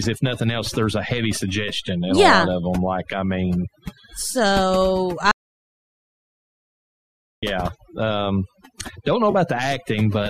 If nothing else, there's a heavy suggestion in yeah. a lot of them. Like I mean, so I'm Yeah. Um, don't know about the acting, but